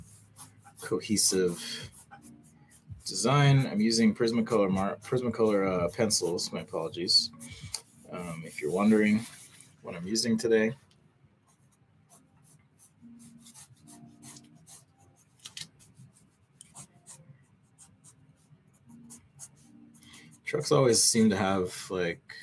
cohesive design. I'm using Prismacolor mar- Prismacolor uh, pencils. My apologies. Um, if you're wondering what I'm using today. Trucks always seem to have like